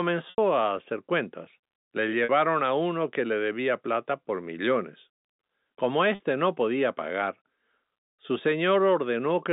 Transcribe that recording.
comenzó a hacer cuentas, le llevaron a uno que le debía plata por millones. Como éste no podía pagar, su señor ordenó que